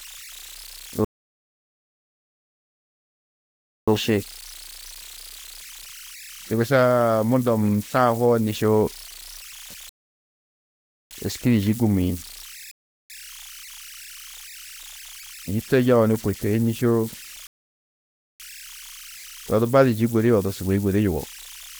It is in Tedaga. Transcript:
nîši, dugusa murdom sã hoo nîšoo, êski di yî gûmiĩ, yî to yau ni kôi to hi nîšoo to di baddu yî gudi odu sûgoi gudi yugó,